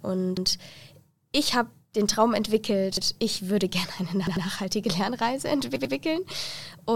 Und ich habe den Traum entwickelt, ich würde gerne eine nachhaltige Lernreise entwickeln